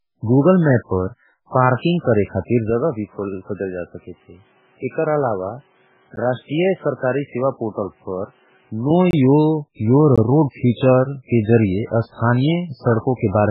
Google map पर parking करें का जगा भी खोजल जा सकें जैसन है। एकर आलावा राश्तिय सरकारी सिवा पोटल पर know yo your road feature के जरिए अस्थानिय सडकों के बारे